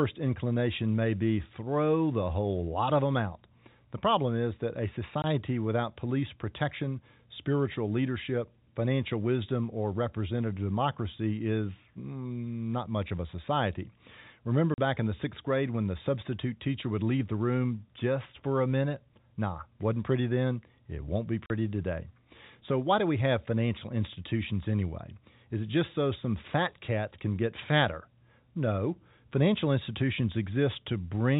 first inclination may be throw the whole lot of them out. The problem is that a society without police protection, spiritual leadership, financial wisdom or representative democracy is mm, not much of a society. Remember back in the sixth grade when the substitute teacher would leave the room just for a minute? Nah, wasn't pretty then. It won't be pretty today. So, why do we have financial institutions anyway? Is it just so some fat cats can get fatter? No, financial institutions exist to bring